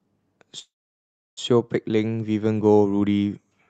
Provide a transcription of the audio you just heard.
Seow Peck Leng Vivien Goh Rudy